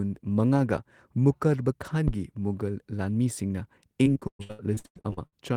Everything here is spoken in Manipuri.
ꯀꯨꯟ ꯃꯉꯥꯒ ꯃꯨꯛꯀꯔꯕ ꯈꯥꯟꯒꯤ ꯃꯨꯘꯜ ꯂꯥꯟꯃꯤꯁꯤꯡꯅ ꯢꯪ ꯀꯨꯝꯖꯥ ꯂꯤꯁꯤꯡ ꯑꯃ